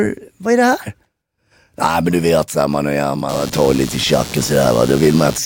vad är det här? Nej men du vet, så här, man, man tar lite tjack och sådär, då vill man att det